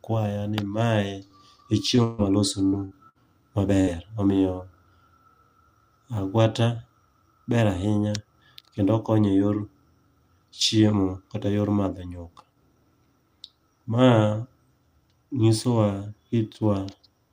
nyikwaya ni mae e chiemo malosonu maber. Omiyo agwata ber ahinya kendo konyo e yor chiemo, kata yor madho nyuka. Ma nyisowa kitwa